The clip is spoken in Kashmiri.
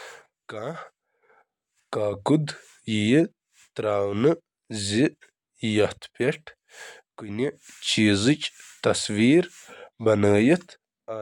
ترٛےٚ جہتی شکل بناونہٕ